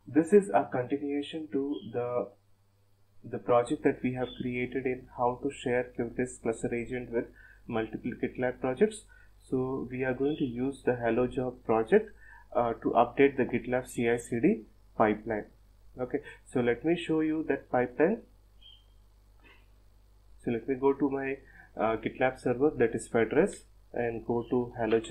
this is a continuation to the the project that we have created in how to share this cluster agent with multiple GitLab projects. So we are going to use the hello job project uh, to update the GitLab CI CD pipeline. Okay, so let me show you that pipeline. So let me go to my uh, GitLab server that is Fedras and go to hello